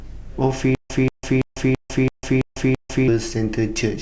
Ophir Centre Church